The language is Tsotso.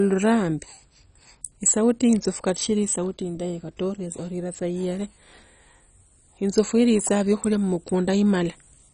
esauti endaita kata orira tsa yale. Insofu elichanga biokhulia mmukonde emalle.